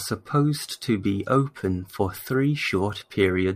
supposed to be open for three short periods